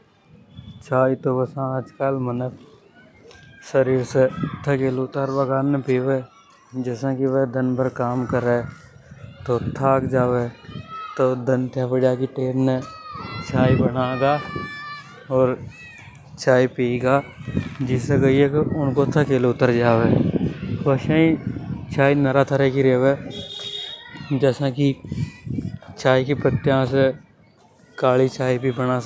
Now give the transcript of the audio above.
चाय तो आजकल मनक शरीर से थकेलो उतार बा कारने पीवे। जसा की वे दन भर काम करे तो थक जावे तो दन तया पढ़या की टेम पे चाय बना गा अर चाय पिगा जिसे कई हे के उन को थकेलो उतर जावे। वसई चाय नरा तरह की रेवे जसा की चाय की पत्तियां से काली चाय भी बना